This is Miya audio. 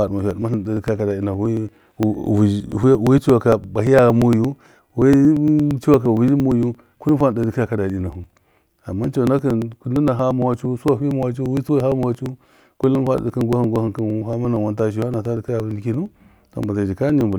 dɨmau, fiya dɨmatlɨn ndɨ de dɨkaya ka dadɨ nahu vɨhɨ wi- wi- wi cɔwaka bahiya ghamɔyu, wi cɔwaka vɨzhɨ mɔyu, wi cɔwaka vɨzhɨ mɔyu kullum fa ndɨ de dɨkayaka duɗɨ nahu coɔakɨn, nɨma hama wacɨ suwa fama wacɨ wi cɔwai hama waci, kullum fadɨ dɨka gwahɨn gwahɨn kɨn fama nan wan da shiyiyu, hamba ai jikani mɨn